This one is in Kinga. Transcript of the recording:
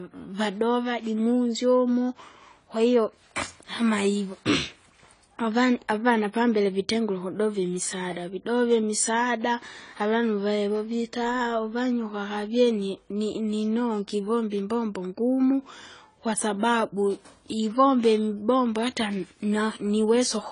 vadova dimunzi umo. Kwahiyo kama ivo avani- avana pambele vitengure ukudova imisada, vidove imisada, avanu vae vovita uvanyuka kavyenye ni- ni- ninongi ivomba imbombo ngumu. kwasababu ivomba imbombo yata na- niwesa